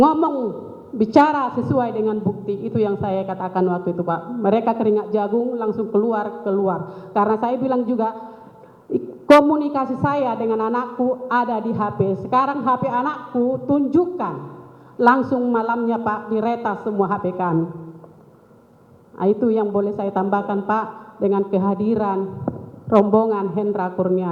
Ngomong, bicara sesuai dengan bukti, itu yang saya katakan waktu itu Pak. Mereka keringat jagung langsung keluar-keluar. Karena saya bilang juga, komunikasi saya dengan anakku ada di HP. Sekarang HP anakku tunjukkan. Langsung malamnya Pak diretas semua HP kami. Nah, itu yang boleh saya tambahkan Pak dengan kehadiran rombongan Hendra